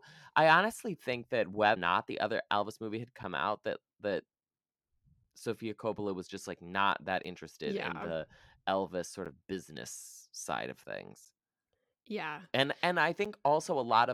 I honestly think that whether not the other Elvis movie had come out, that that Sofia Coppola was just like not that interested yeah. in the Elvis sort of business side of things. Yeah. And and I think also a lot